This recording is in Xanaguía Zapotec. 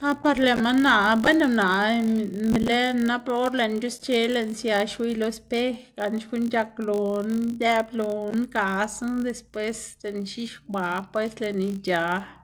Ah par lëꞌma naꞌ bueno naꞌ be lë nap or lëꞌná c̲h̲usche lëꞌná sia xwiy lo spej gan xkuꞌn c̲h̲ak loná, idëꞌb loná gasná después lëꞌná ix̱ixkwaꞌ pues, lëꞌná ic̲h̲a.